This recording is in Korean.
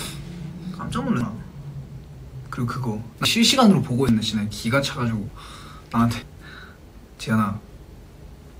깜짝 놀랐어 나 그리고 그거 나 실시간으로 보고 있었는데 진짜 기가 차가지고 나한테 지현아